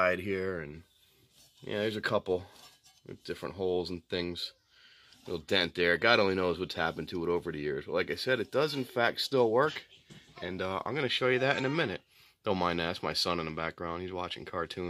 here, and yeah, there's a couple different holes and things. Little dent there. God only knows what's happened to it over the years. But like I said, it does in fact still work, and uh, I'm going to show you that in a minute. Don't mind that. my son in the background. He's watching cartoons,